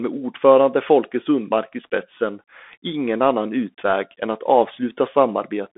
med ordförande Folke Sundmark i spetsen ingen annan utväg än att avsluta samarbetet